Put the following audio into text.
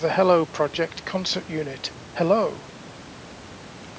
Hello Project concert unit, Hello!